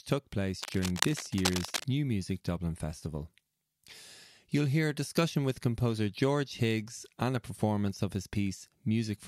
took place during this year's New Music Dublin Festival. You'll hear a discussion with composer George Higgs and a performance of his piece Music for